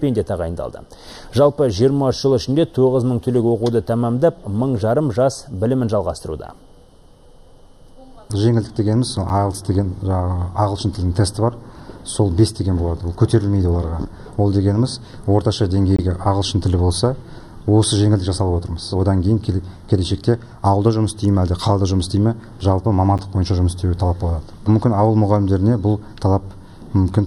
стипендия тағайындалды жалпы жиырма жыл ішінде тоғыз мың түлек оқуды тәмамдап мың жарым жас білімін жалғастыруда жеңілдік дегеніміз IELTS деген жаңағы ағылшын тілінің тесті бар сол 5 деген болады ол көтерілмейді оларға ол дегеніміз орташа деңгейге ағылшын тілі болса осы жеңілдік жасалып отырмыз одан кейін келешекте ауылда жұмыс істей ме әлде қалада жұмыс істей жалпы мамандық бойынша жұмыс істеу талап болады мүмкін ауыл мұғалімдеріне бұл талап мүмкін